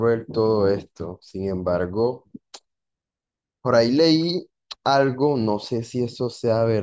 cruel todo esto. Sin embargo, por ahí leí algo, no sé si eso sea